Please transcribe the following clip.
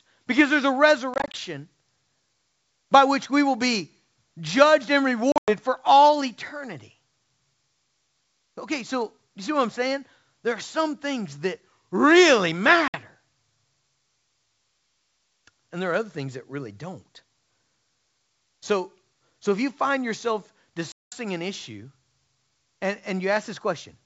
because there's a resurrection by which we will be judged and rewarded for all eternity. Okay, so you see what I'm saying? There are some things that really matter. And there are other things that really don't. So, so if you find yourself discussing an issue and, and you ask this question,